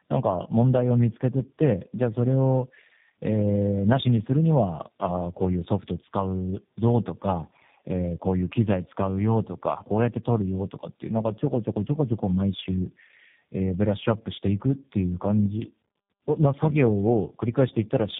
なんか問題を見つけてって、じゃあそれを、えー、なしにするにはあ、こういうソフト使うぞとか、えー、こういう機材使うよとか、こうやって撮るよとかっていう、なんかちょこちょこちょこちょこ毎週、えー、ブラッシュアップしていくっていう感じな作業を繰り返していったら知